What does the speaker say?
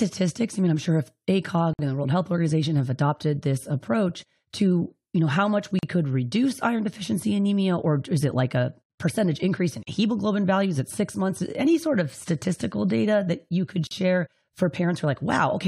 statistics? I mean, I'm sure if ACOG and the World Health Organization have adopted this approach to you know how much we could reduce iron deficiency anemia or is it like a percentage increase in hemoglobin values at six months, any sort of statistical data that you could share for parents who are like, wow, okay,